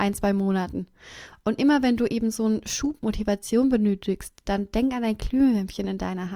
ein, zwei Monaten. Und immer wenn du eben so einen Schub Motivation benötigst, dann denk an ein Glühwürmchen in deiner